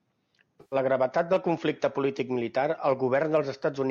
la gravetat del conflicte polític-militar, el govern dels Estats Units